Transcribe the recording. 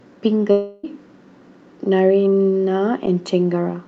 Pingali Naraina and Chengara